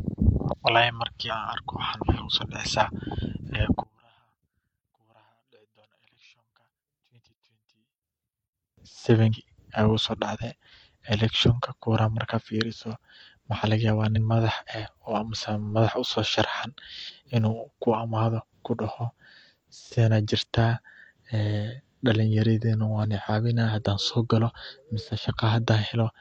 Markaan arko waxaa igu soo dacaya kuraha, markaad fiirso waxaa laga yaaba madax eh inuu kuu imaado,